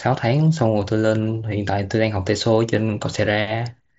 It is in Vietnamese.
6 tháng xong rồi tôi lên hiện tại tôi đang học TESOL ở trên Coursera